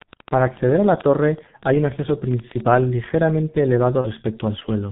Para acceder a la torre hay un acceso principal ligeramente elevado respecto al suelo.